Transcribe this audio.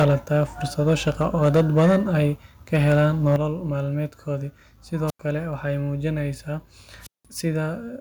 kadalataa fursada shaqa, waxeey mujineysa sida